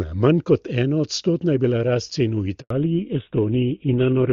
manj kot enoodstotna, je bila rast cen v Italiji, Estoniji in na